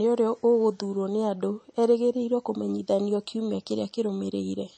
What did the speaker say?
ũrĩa ũgũthuurwo nĩ andũ erĩgĩrĩirũo kũmenyithanio kiumia kĩrĩa kĩrũmĩrĩire.